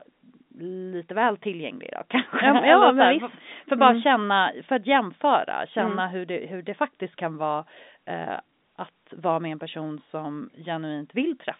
lite väl tillgänglig då kanske. Ja, ja, här, för, för, bara mm. känna, för att jämföra, känna mm. hur, det, hur det faktiskt kan vara att vara med en person som genuint vill träffa